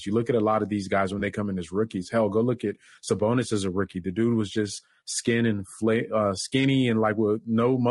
You look at a lot of these guys when they come in as rookies. Hell, go look at Sabonis as a rookie. The dude was just skin and fla- uh, skinny and like with no